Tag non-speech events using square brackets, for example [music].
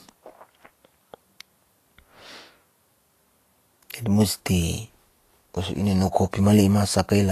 [noise] jadi musti ininu kopi male'e masa kela